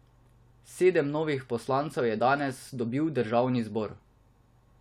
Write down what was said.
Sedem novih poslancev je danes dobil državni zbor.